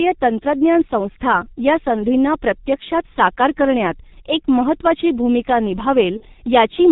तंत्रज्ञान संस्था या संधींना प्रत्यक्षात साकार करण्यात एक महत्त्वाची भूमिका निभावेल याची